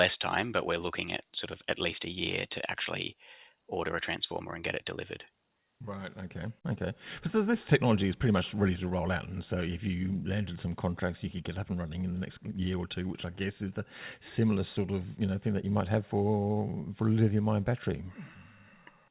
less time, but we're looking at sort of at least a year to actually order a transformer and get it delivered. Right. Okay. Okay. So this technology is pretty much ready to roll out, and so if you landed some contracts, you could get up and running in the next year or two, which I guess is the similar sort of you know thing that you might have for for a lithium-ion battery.